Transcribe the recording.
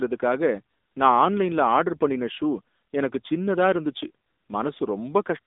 போட்டுக்குறதுக்காக நான் ஆன்லைன்ல ஆர்டர் பண்ணின ஷூ எனக்கு சின்னதா இருந்துச்சு, மனசுக்கு ரொம்ப